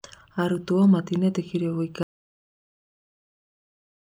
arutwo matinetikĩrio gwĩkĩra